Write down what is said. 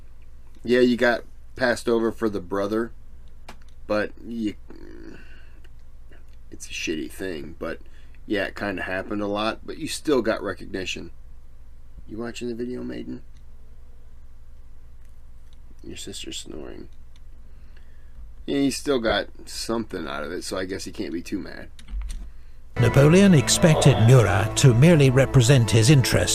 Yeah, you got passed over for the brother, but you, it's a shitty thing. But yeah, it kind of happened a lot, but you still got recognition. You watching the video, Maiden? Your sister's snoring. Yeah, he still got something out of it, so I guess he can't be too mad. Napoleon expected Murat to merely represent his interests